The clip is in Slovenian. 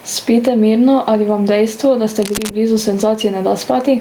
Spite mirno ali vam dejstvo, da ste bili blizu senzaciji, ne da spati?